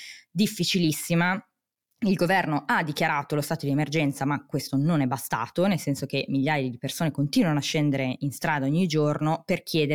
difficilissima il governo ha dichiarato lo stato di emergenza, ma questo non è bastato, nel senso che migliaia di persone continuano a scendere in strada ogni giorno per chiedere